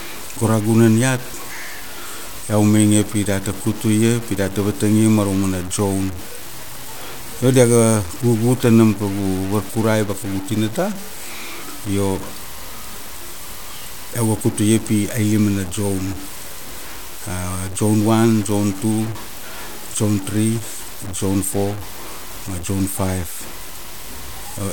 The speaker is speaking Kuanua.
go ra gunan iat, iau mainge pi data kutuia pi data vatangia mara umana zone. Io diaga gug tanam kau varkurai ba kau tinata, io iau ga kutia pi ailimana zone. A zone one, zone two, zone three, zone four ma zone five. A